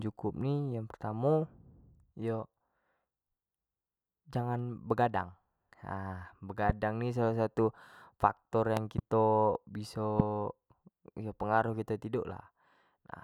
cukup ne yang pertamo yo jangan begadang ha begadang ni salah satu faktor yang biso kito pengaruhi kito tiduk lah,